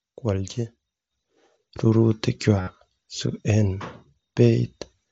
koalchi rurutikwak eng' peit